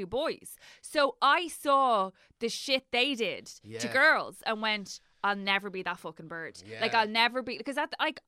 boys so I saw the shit they did yeah. to girls and went I'll never be that fucking bird yeah. like I'll never be because that like